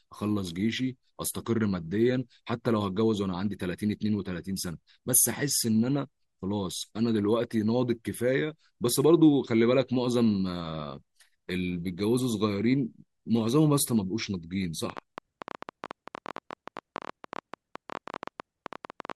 اخلص جيشي استقر ماديا حتى لو هتجوز وانا عندي 30 32 سنه بس احس ان انا خلاص انا دلوقتي ناضج كفايه بس برضو خلي بالك معظم آه، اللي بيتجوزوا صغيرين معظمهم اصلا ما بقوش ناضجين صح